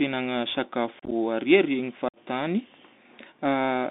hampihegnana sakafo ariariagna fahatany: